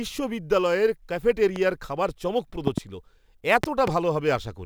বিশ্ববিদ্যালয়ের ক্যাফেটারিয়ার খাবার চমকপ্রদ ছিল। এতটা ভালো হবে আশা